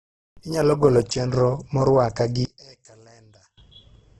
inyalo golo chenro moruaka gi e calenda